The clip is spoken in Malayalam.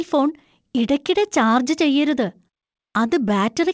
ഫോൺ ഇടയ്ക്കിടെ ചാർജ് ചെയ്യരുത്, അത് ബാറ്ററി